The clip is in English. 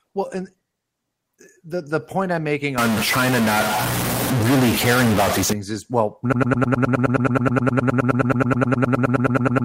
Well, and the the point I'm making on China not really caring about these things is well, number